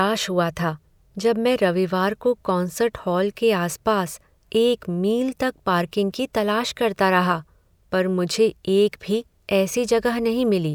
निराश हुआ था जब मैं रविवार को कॉन्सर्ट हॉल के आस पास एक मील तक पार्किंग की तलाश करता रहा, पर मुझे एक भी ऐसी जगह नहीं मिली।